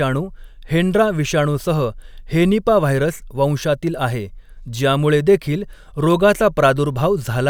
विषाणू हेन्ड्रा विषाणूसह हेनिपाव्हायरस वंशातील आहे, ज्यामुळे देखील रोगाचा प्रादुर्भाव झाला